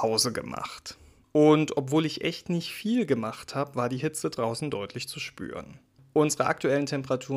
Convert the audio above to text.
Hause gemacht. Und obwohl ich echt nicht viel gemacht habe, war die Hitze draußen deutlich zu spüren. Unsere aktuellen Temperaturen